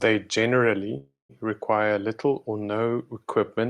They generally require little or no equipment